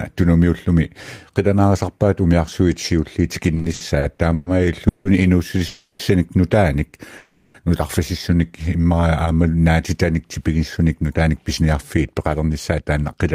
тунумиуллуми қитанаасарпаат умиарсуит сиуллиит кинниссаа таамаиллуни инууссилиссаник нутааник нутарфасиссуник иммара аама наатитаник типигиссуник нутааник писниарфиит пеқалерниссаа таанна